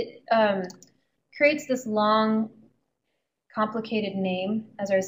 it um, creates this long, complicated name as our